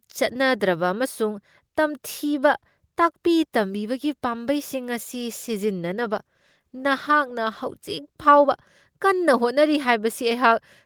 ꯆꯠꯅꯗ꯭ꯔꯕ ꯑꯃꯁꯨꯡ ꯇꯝꯊꯤꯕ ꯇꯥꯛꯄꯤ ꯇꯝꯕꯤꯕꯒꯤ ꯄꯥꯝꯕꯩꯁꯤꯡ ꯑꯁꯤ ꯁꯤꯖꯤꯟꯅꯅꯕ ꯅꯍꯥꯛꯅ ꯍꯧꯖꯤꯛ ꯐꯥꯎꯕ ꯀꯟꯅ ꯍꯣꯠꯅꯔꯤ ꯍꯥꯏꯕꯁꯤ ꯑꯩꯍꯥꯛ